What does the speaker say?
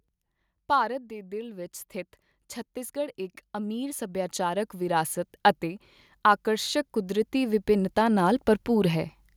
ਭਾਰਤ ਦੇ ਦਿਲ ਵਿੱਚ ਸਥਿਤ ਛੱਤੀਸਗੜ੍ਹ ਇੱਕ ਅਮੀਰ ਸੱਭਿਆਚਾਰਕ ਵਿਰਾਸਤ ਅਤੇ ਆਕਰਸ਼ਕ ਕੁਦਰਤੀ ਵਿਭਿੰਨਤਾ ਨਾਲ ਭਰਪੂਰ ਹੈ।